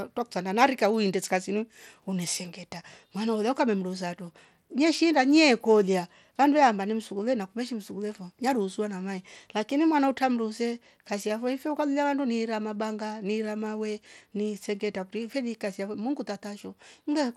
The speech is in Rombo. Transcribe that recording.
k twakusanan na rike wuinde skazini une sengeta mwana uliaka amdoza to nyeshinda nyekolia kandu yamba ne msungule na mkumeshi msugulevo nyaru swa na mayi lakini mwana utaruze kazi ya fo ifo ukalia wandu nira mabanga, nira mawe ni sengeta takurui feje kazia vo mungu tatasho